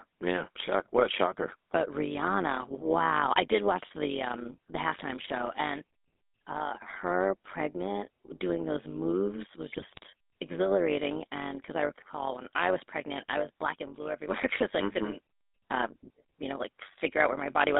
Yeah, shock! What a shocker! But Rihanna, wow! I did watch the um, the halftime show, and uh, her pregnant doing those moves was just exhilarating. And because I recall when I was pregnant, I was black and blue everywhere because I mm-hmm. couldn't, uh, you know, like figure out where my body